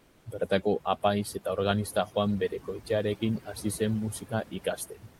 Bertako apaiz eta organista Juan Berekoetxearekin hasi zen musika ikasten.